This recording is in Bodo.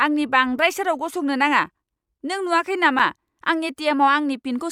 आंनि बांद्राइ सेराव गसंनो नाङा। नों नुआखै नामा आं ए.टि.एम.आव आंनि पिनखौ